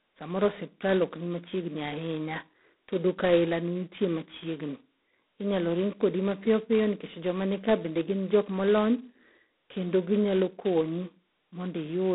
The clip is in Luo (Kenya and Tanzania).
samoro hopsital ok ni machiegni ahinya to duka ailani nitie machiegni inyalo ring kodi mapiyo piyo nikech joma ni ka bende gin jok molony kendo ginyalo konyi mondo iyud